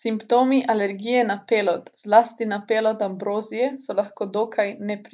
Simptomi alergije na pelod, zlasti na pelod ambrozije, so lahko dokaj